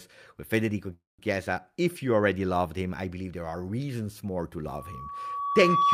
with Federico Chiesa. If you already loved him, I believe there are reasons more to love him. Thank you again for